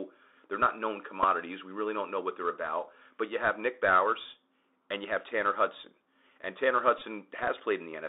They're not known commodities. We really don't know what they're about. But you have Nick Bowers and you have Tanner Hudson. And Tanner Hudson has played in the